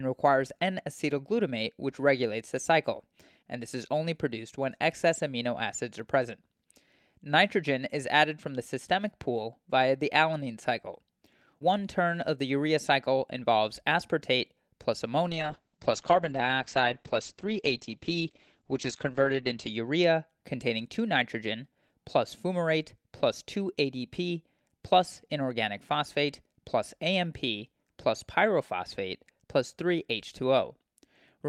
requires N acetylglutamate, which regulates the cycle, and this is only produced when excess amino acids are present. Nitrogen is added from the systemic pool via the alanine cycle. One turn of the urea cycle involves aspartate plus ammonia plus carbon dioxide plus 3 ATP, which is converted into urea containing 2 nitrogen plus fumarate plus 2 ADP plus inorganic phosphate plus AMP plus pyrophosphate plus 3H2O.